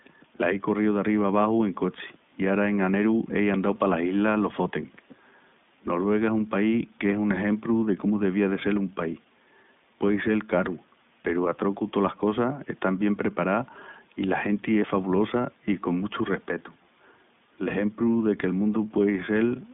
La ei corríu d'arriba abaxu en cochi i ara en Aneru ei andau palas Islas Lofoten. Noruega es un país qu'es un exempru de cómu devía de sel un país. Puei sel caru peru a trocu tolas cosas están bien preparás i la genti es fabulosa i con muchu respetu. L'exempru de qu'el mundu puei sel